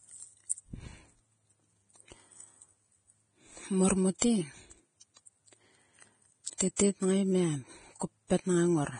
Mor mote, tete tngai mia koppet ngang ngor.